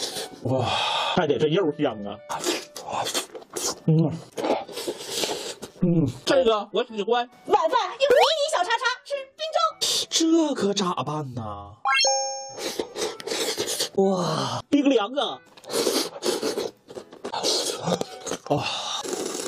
我。哇，还得这肉香啊。嗯嗯，这个我喜欢。晚饭用迷你小叉叉吃。这可咋办呢？哇，冰凉啊！哇啊！